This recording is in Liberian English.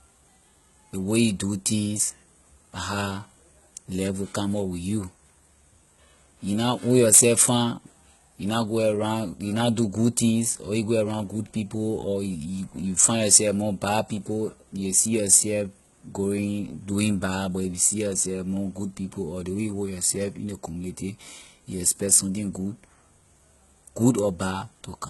ley way you do thing la how life will come up with you. you na hold yourself fine you na go around you na do good things or you na go around good people or you you you find yourself among bad people you will see yourself going doing bad but if you see yourself among good people or ley way you hold yourself in ley community you expect something good good or bad to